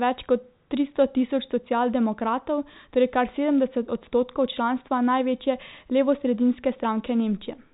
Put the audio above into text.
več kot tristo tisoč socialdemokratov, torej kar sedemdeset odstotkov članstva največje levosredinske stranke Nemčije.